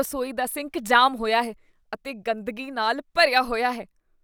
ਰਸੋਈ ਦਾ ਸਿੰਕ ਜਾਮ ਹੋਇਆ ਹੈ ਅਤੇ ਗੰਦਗੀ ਨਾਲ ਭਰਿਆ ਹੋਇਆ ਹੈ।